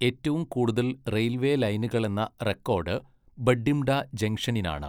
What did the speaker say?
ഏറ്റവും കൂടുതൽ റെയിൽവേ ലൈനുകളെന്ന റെക്കോഡ് ബഠിംഡാ ജംഗ്ഷനിനാണ്.